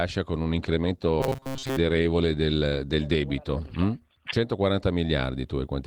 lascia con un incremento considerevole del, del debito. Mh? Mm? 140 miliardi tu hai